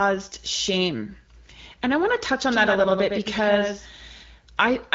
caused shame. And I want to touch on that a little bit because I